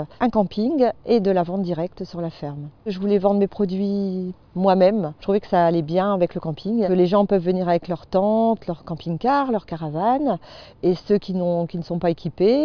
un camping et de la vente directe sur la ferme. Je voulais vendre mes produits moi-même. Je trouvais que ça allait bien avec le camping, que les gens peuvent venir avec leur tente, leur camping-car, leur caravane. Et ceux qui, ne sont pas équipés,